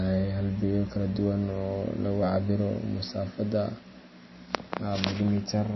halbeegyo kala duwan oo lagu cabbiro masaafada – millimitir,